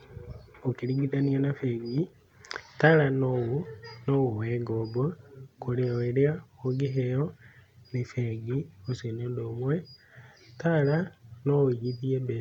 ũkiringithania na bengi, Tala no woe ngombo kũrĩa o ũrĩa ũngĩheo nĩ bengi ũcio nĩ ũndũ umwe, Tala no wigithie